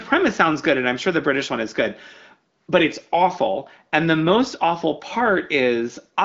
premise sounds good, and I'm sure the British one is good, but it's awful. And the most awful part is